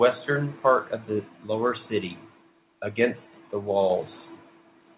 western part of the lower city, against the walls.